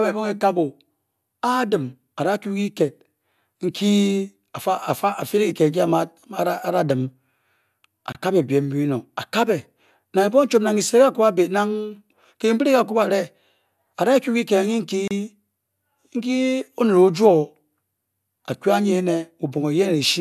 ebung ekabe o. a a dim a da kyu ke kiked nky a–fii ne kiked nki a da dan dim a kabe biem bi binong. a kabe nang ebong chuom. nang kise ke a kwuba biji nang kenbire nke akwu ba re. a danghe kyu ke kiked nke kye. nke onedo o juo oa kyu anye ene. bubong eyen. kishi